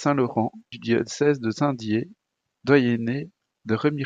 saint Laurent, du diocèse de Saint-Dié, doyenné de Remiremont.